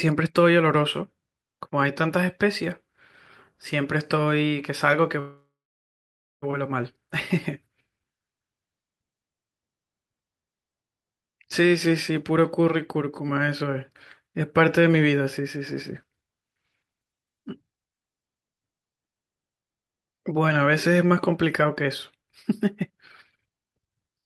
siempre estoy oloroso. Como hay tantas especias, siempre estoy que salgo que huelo mal. Sí, sí, sí, puro curry y cúrcuma, eso es. Es parte de mi vida, sí, sí, sí, sí. Bueno, a veces es más complicado que eso,